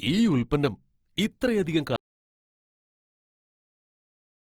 ഈ ഉൽപ്പന്നം ഇത്രയധികം